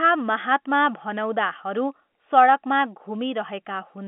महात्मा भनाउँदाहरू सडकमा घुमिरहेका